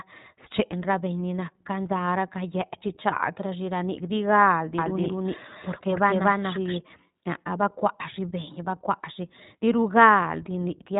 schen ra beiñ ni nac can sa ra ca lleé chi chac rashi ra nic ti galdi runic por que ba nac shi va kuä shi beñ va kuä shi ti ru galdi nic lla